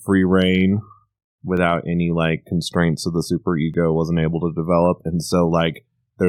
free reign without any like constraints of the super ego wasn't able to develop and so like there's